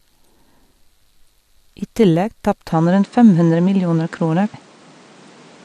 I tillegg tapte han rundt 500 millioner kroner